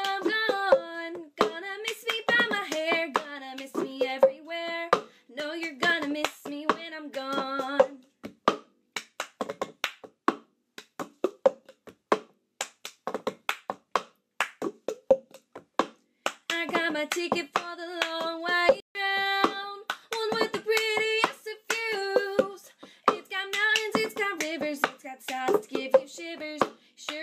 I got my ticket for the long way round. One with the prettiest of views. It's got mountains, it's got rivers, it's got stars to give you shivers. Sure